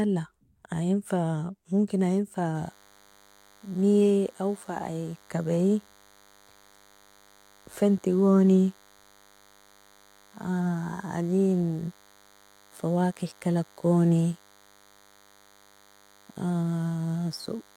ien fa momkina ien fa niei aow fa ai kabei fanti goni adin fawakih kalakoni,